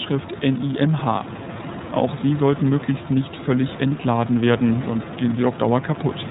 Aufschrift NIMH. Auch sie sollten möglichst nicht völlig entladen werden, sonst gehen sie auf Dauer kaputt.